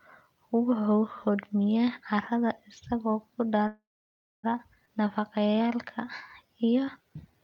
wuxuu hodmiyaa carrada isagoo ku dara nafaqeeyayaalka iyo